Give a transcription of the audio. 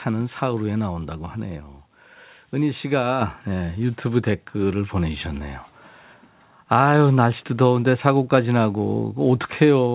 차는 사흘 후에 나온다고 하네요. 은희 씨가 예, 유튜브 댓글을 보내주셨네요. 아유 날씨도 더운데 사고까지 나고 어떡해요.